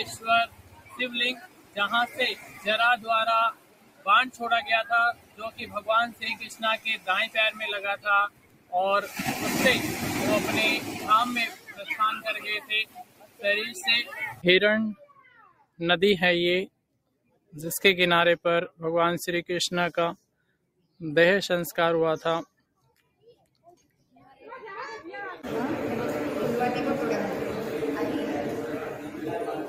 गंगेश्वर शिवलिंग जहाँ से जरा द्वारा बाण छोड़ा गया था जो कि भगवान श्री कृष्णा के दाएं पैर में लगा था और उससे वो अपने धाम में प्रस्थान कर गए थे शरीर से हिरण नदी है ये जिसके किनारे पर भगवान श्री कृष्ण का देह संस्कार हुआ था